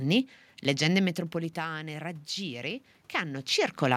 leggende metropolitane, raggiri che hanno circolato